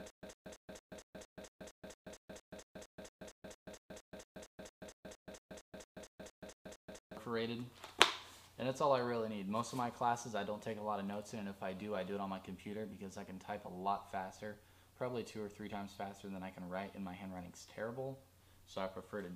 perforated. And that's all I really need. Most of my classes, I don't take a lot of notes in, and if I do, I do it on my computer because I can type a lot faster, probably two or three times faster than I can write, and my handwriting's terrible. So I prefer to